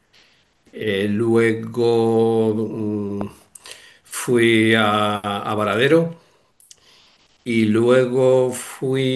Eh, luego mm, fui a, a Varadero y luego fui